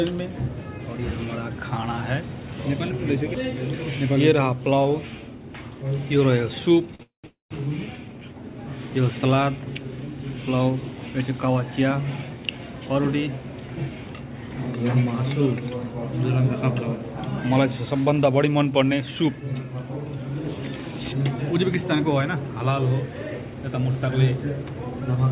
में और ये हमारा खाना है ये रहा पुलाव ये रहा सूप ये सलाद पुलाव ये कावाचिया और रोटी मैं बड़ी मन पर्ने सूप उज्बेकिस्तान को है ना हलाल हो এটা মুস্তাগলি ধামাগা